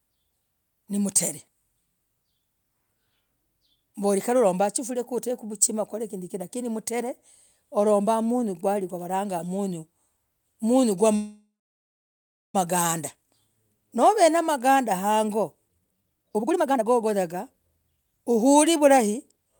nimter mbor kar ulombah chifuria ku tekuu vuchimah lakini mter ulombah kindu kulagaga munyuu gwah magandah noven magandah hang'oo uvugul magandah gogo yagah ule vulai